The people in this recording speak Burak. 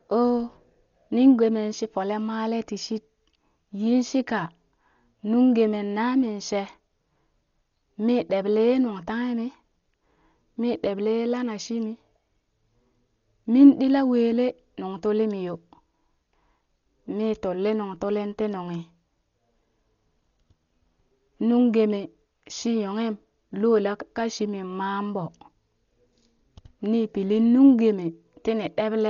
ooo nungeme shi folee malee ti shit yin shika, nungemeng namin she mii ɗeɓle ye nuŋ taghe mii, mii ɗeɓlee ye lan shimi, min di lawele nuŋ tuli mi yo, mi tulli nuŋ tuli ti nunghi. Nungeme shi nyonghem loo laka shii min maa ɓoo, ni pili nungeme tini ɗeɓle